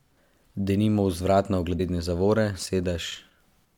Denimo vzvratna ogledala, sprednje zavore, sedež ...